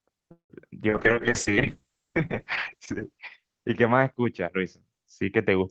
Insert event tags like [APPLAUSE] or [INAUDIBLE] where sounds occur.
Yo creo que sí. [LAUGHS] Sí. ¿Y qué más escuchas, Luis? Sí que te guste